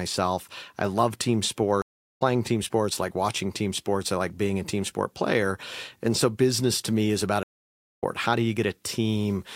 myself. I love team sports. playing team sports, I like watching team sports. I like being a team sport player. And so business to me is about sport. How do you get a team